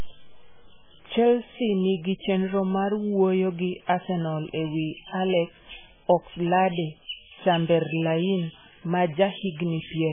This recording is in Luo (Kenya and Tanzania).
Chelsea nigi chenro mar wuoyo gi Arsenal ewi Alex Oxlade-Chamberlain, ma jahigni piero